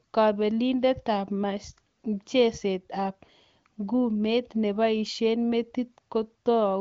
ap mcheseet ap ngumeet nebaishe metit kotui